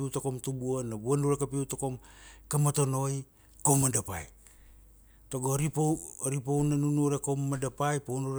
ta kaum tubuan, na value kapiu ta koum ika motonoi, kaum madapai, Tago ari pau, ari pau na nunure kaum madapai, pau nunure